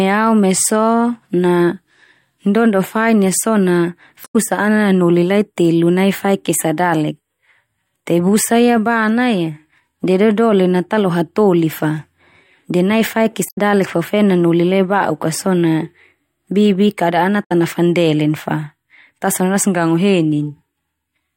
au mai so, na ndo ndo fain ia so na, fe busa ana nanoli lai telu nai faik esa dalek. Te busa ia bana ia, de dodolen na ta lo hatoli fa, de nai faik esa dalek fo fen nanoli lai bauk ka so na bi bi kada ana ta nafandelen fa, ta so na nasanggango henin,